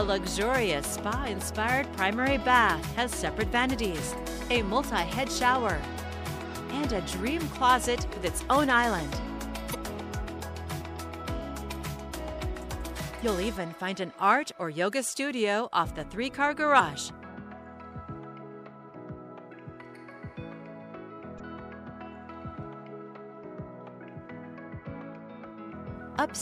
luxurious spa inspired primary bath has separate vanities, a multi head shower, and a dream closet with its own island. You'll even find an art or yoga studio off the three car garage.